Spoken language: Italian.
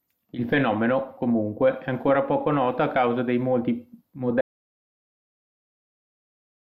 Il fenomeno, comunque, è ancora poco noto a causa dei molti modelli